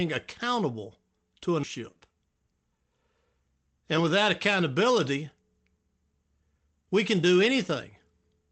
accountable to an eldership. And without accountability, we can do anything